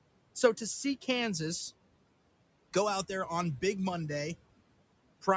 So to see Kansas go out there on Big Monday,